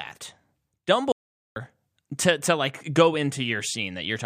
that, Dumbledore, to, to like go into your scene that you're